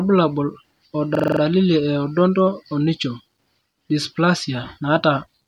irbulabol o dalili e Odonto onycho dysplasia naata